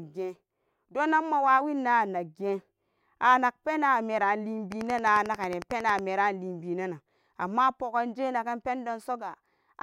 ge donak mawawe anagen ank penanameralibinan anake ne amma pulasinakan pen